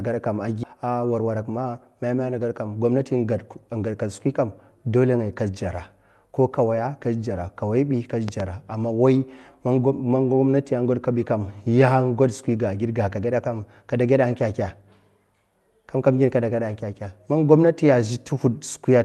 nagad kam a' warwarakma a' na gda me a' na gedkam kat skwikam dole ngaya ka d'dzara gwamnati inged kan skwi kam dole ngaya ka d'dzara koka waya ka d'dzara kawaibi ka d'dzara aman wai man gwamnati a' gwad ka bi kam ya gwad skwiga a' gidga a' ka gwadkam ka gwade a' keka man gwamnati a' zhe tohot skwi a'